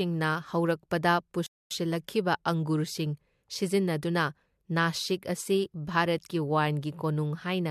ꯍꯧꯔꯛꯄꯗ ꯄꯨꯁꯤꯜꯂꯛꯈꯤꯕ ꯑꯪꯒꯨꯔꯁꯤꯡ ꯁꯤꯖꯤꯟꯅꯗꯨꯅ, ꯅꯥꯁꯤꯛ ꯑꯁꯤ ꯚꯥꯔꯠꯀꯤ ꯋꯥꯏꯟꯒꯤ ꯀꯣꯅꯨꯡ ꯍꯥꯏꯅ